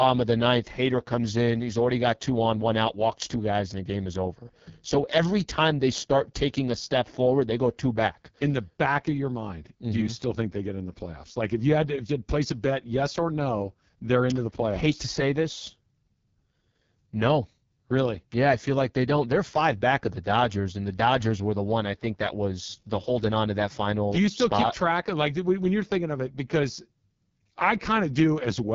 bottom of the ninth, Hader comes in. He's already got two on, one out, walks two guys, and the game is over. So every time they start taking a step forward, they go two back. In the back of your mind, mm-hmm. do you mm-hmm. still think they get in the playoffs? Like if you had to, if you had to place a bet, yes or no, they're into the playoffs. Hate to say this. No. Really? Yeah, I feel like they don't. They're five back of the Dodgers, and the Dodgers were the one I think that was the holding on to that final. Do you still spot. keep track of like when you're thinking of it? Because I kind of do as